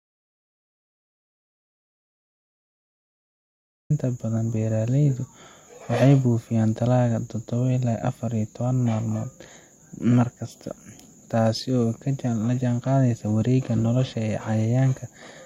Inta badan, beeraleyda waxay buufiyaa dalagga todobo ilaa afar iyo toban maalmood kasta, taas oo la jaanqaadaysa wareegga nolosha ee cayayaanka